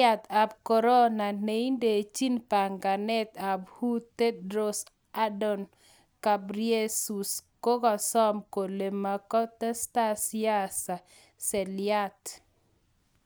ap korona : neindichin panganet ap WHO Tedros Adhanom Ghebreyesus kogasom kole matketesta siasa selyaat